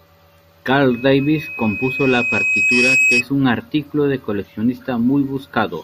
Carl Davis compuso la partitura, que es un artículo de coleccionista muy buscado.